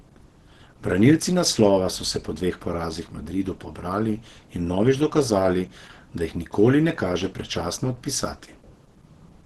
Branilci naslova so se po dveh porazih v Madridu pobrali in vnovič dokazali, da jih nikoli ne kaže predčasno odpisati.